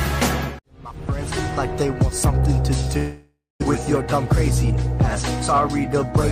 like they want something to do with your dumb crazy ass. Sorry to break